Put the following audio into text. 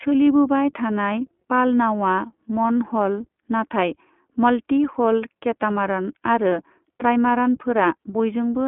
सोलिबोबाय थानाय पालनावआ मनहल, नाथाय मल्टि हल केटामारन आरो ट्राइमारानफोरा बयजोंबो